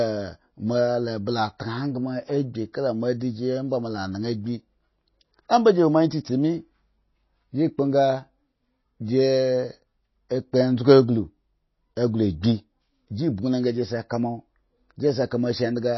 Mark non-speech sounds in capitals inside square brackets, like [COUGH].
[UNINTELLIGIBLE] mobala tan angma agbi ka la mo adigi omba mo la anaga agbi omba is wo ma annye tsitsi me, jikpo nga jikpo enzgu asulu agul agbi gi bgu lo anga ji se kamo ashe endga